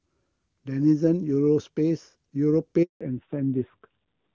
Denizen Euros pace Europace and Sandisk